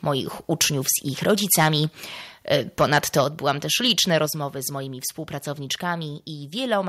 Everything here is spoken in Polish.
moich uczniów z ich rodzicami, E, ponadto odbyłam też liczne rozmowy z moimi współpracowniczkami i wieloma